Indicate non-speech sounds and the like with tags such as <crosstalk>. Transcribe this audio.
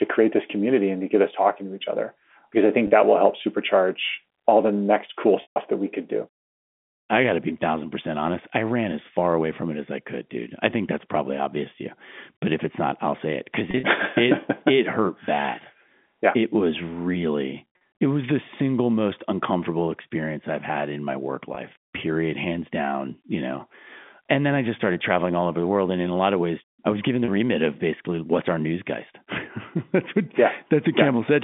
create this community and to get us talking to each other because I think that will help supercharge all the next cool stuff that we could do. I got to be a thousand percent honest. I ran as far away from it as I could, dude. I think that's probably obvious to you, but if it's not, I'll say it because it it <laughs> it hurt bad. Yeah, it was really. It was the single most uncomfortable experience I've had in my work life. Period, hands down. You know, and then I just started traveling all over the world. And in a lot of ways, I was given the remit of basically what's our newsgeist. <laughs> that's what yeah. that's what yeah. Campbell said